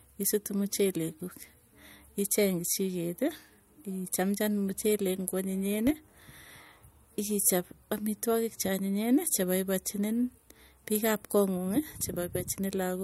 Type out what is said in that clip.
isutu muchelek kuuk. Icheng kichiketi ichamcham muchelek ngwanyinyeni, ichap amitwokiik chanyinyeni chepaipachinin piik ap kong'ungii chepaipachini lagook